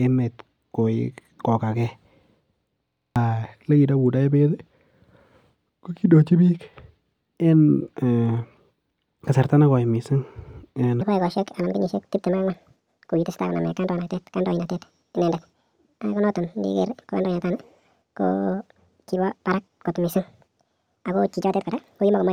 emet kokake, elekinomundo emet ko kindochi biik en kasarta nekoi mising nebo ekoshek anan nebo kenyishek tibtem ak angwan ko kitesetai konome kandoinatet ineendet, ak noton indiker kandoinata noton ko kibo barak kot mising ak ko chichotet kora ko kimakomoche